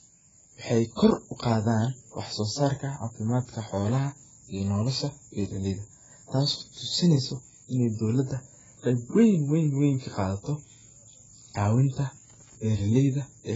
waxeey kor uqaadan wax soo saarka cafimaadka xoolaha iyo nolosha beeraleyda taas oo tusineyso in dowlada qeyb weyn kaqaadato cawinta beeraleyda iyo